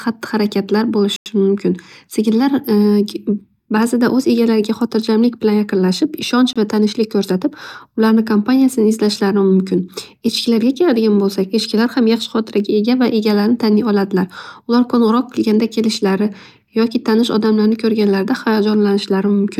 hatti harakatlar bo'lishi mumkin. Sigirlar bazida o'z egalariga xotirjamlik bilan yaqinlashib ishonch va tanishlik ko'rsatib ularni kompaniyasini izlashi mumkin. Echkilarga keladigan bo'lsak echkilar ham yaxshi hotiraga ega va egalarini taniy oladilar. Ular qo'ng'iroq qilganda kelishlari yoki tanish odamlarni ko'rganlarida hayajonlanishlari mumkin.